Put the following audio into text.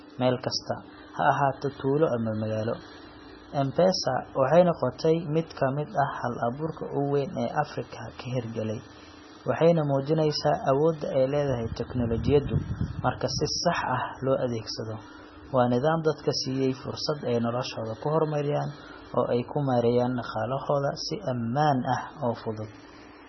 meel kasta ha ahaato tuulo ama magaalo. M-Pesa waxay noqotay mid ka mid ah hal-abuurka ugu weyn ee Afrika ka hirgalay, waxayna muujineysaa awoodda ay leedahay tiknoolajiyaddu marka si sax ah loo adeegsado. Waa nidaam dadka siiyay fursad ay noloshooda ku horumariyaan oo ay ku maareeyaan dhaqaalahooda si ammaan ah oo fudud.